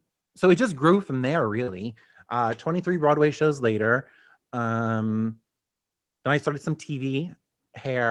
so it just grew from there, really. Uh, 23 Broadway shows later. Um, then I started some TV hair,